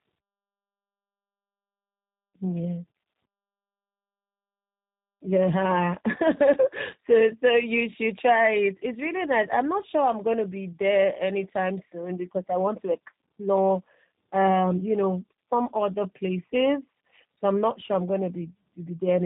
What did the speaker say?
Yeah. Yeah. So so you should try it. It's really nice. I'm not sure I'm going to be there anytime soon because I want to explore um, you know, some other places. So I'm not sure I'm going to be be there